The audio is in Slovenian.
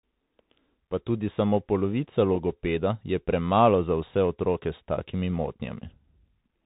Pa tudi samo polovica logopeda je premalo za vse otroke s takimi motnjami.